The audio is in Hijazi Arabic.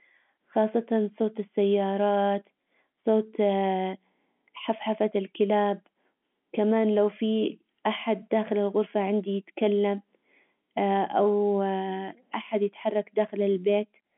خاصة صوت السيارات صوت حفحفة الكلاب. كمان لو في احد داخل الغرفة عندي يتكلم او احد يتحرك داخل البيت